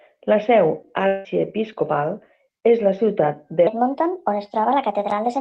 La seu arxiepiscopal és la ciutat d'Edmonton, on es troba la catedral de